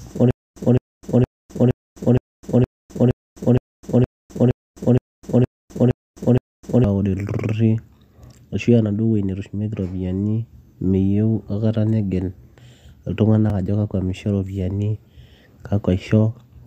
ore ore ilturruri ashua enaduo wueji netushumieki iropiyiani miyieu aikata negel ajo kakwa misho iropiyiani kakwa isho